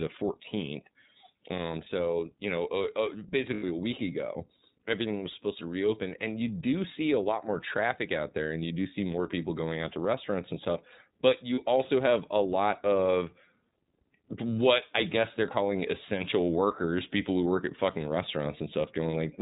the 14th. Um, so, you know, uh, uh, basically a week ago, everything was supposed to reopen. And you do see a lot more traffic out there and you do see more people going out to restaurants and stuff. But you also have a lot of what I guess they're calling essential workers, people who work at fucking restaurants and stuff, going like, no,